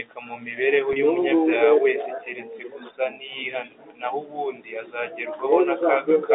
mu mibereho y’umunyabyaha wese keretse gusa niyihana, naho ubundi azagerwaho n’akaga